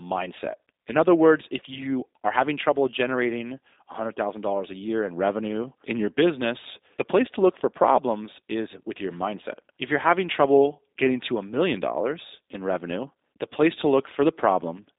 mindset. In other words, if you are having trouble generating $100,000 a year in revenue in your business, the place to look for problems is with your mindset. If you're having trouble getting to a million dollars in revenue, the place to look for the problem